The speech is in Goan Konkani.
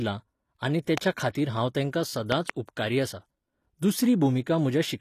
दिलां, आनी तेच्या खातीर हांव तेंकां सदांच उपकारीआसा. दुसरी भुमिका म्हज्या